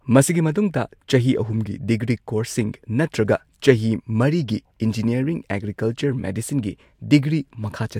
ꯃꯁꯤꯒꯤ ꯃꯇꯨꯡꯗ ꯆꯍꯤ ꯑꯍꯨꯝꯒꯤ ꯗꯤꯒ꯭ꯔꯤ ꯀꯣꯔꯁꯁꯤꯡ ꯅꯠꯇ꯭ꯔꯒ ꯆꯍꯤ ꯃꯔꯤꯒꯤ ꯏꯟꯖꯤꯅꯤꯌꯔꯤꯡ ꯑꯦꯒ꯭ꯔꯤꯀꯜꯆꯔ ꯃꯦꯗꯤꯁꯤꯟꯒꯤ ꯗꯤꯒ꯭ꯔꯤ ꯃꯈꯥ